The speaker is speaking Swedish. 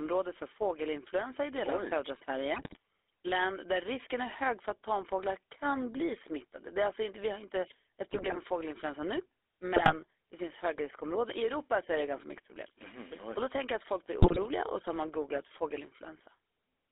för fågelinfluensa i delar av Oj. södra Sverige. Län där risken är hög för att tamfåglar kan bli smittade. Det är alltså inte, vi har inte ett problem med fågelinfluensa nu, men det finns högriskområden. I Europa så är det ganska mycket problem. Mm, och då tänker jag att folk blir oroliga och så har man googlat fågelinfluensa.